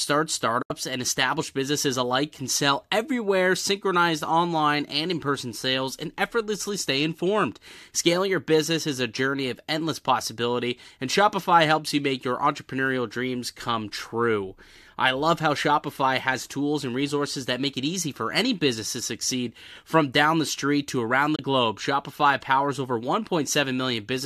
upstarts, startups, and established businesses alike can sell everywhere, synchronized online and in person sales, and effortlessly stay informed. Scaling your business is a journey of endless possibility, and Shopify helps you make your entrepreneurial dreams come true. I love how Shopify has tools and resources that make it easy for any business to succeed from down the street to around the globe. Shopify powers over 1.7 million